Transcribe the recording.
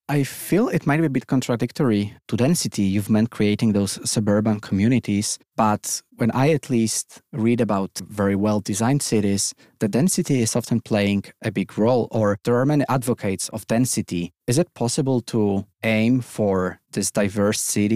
I feel it might be a bit contradictory to density. You've meant creating those suburban communities, but when I at least read about very well designed cities, the density is often playing a big role, or there are many advocates of density. Is it possible to aim for this diverse city